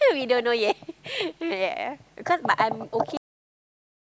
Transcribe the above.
we don't know yet cause I'm okay